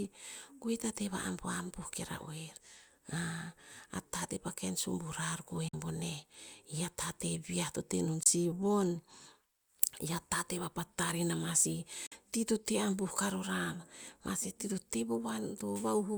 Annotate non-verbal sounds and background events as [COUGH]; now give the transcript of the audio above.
goe a tate va abuabuh kera oer, [HESITATION] a tete pa ken suburar koeh boneh, i atate viah to te non si von. I a tate vapa tar in amasi ti to te abuh karorar, amasi to te vovoan, to vahuh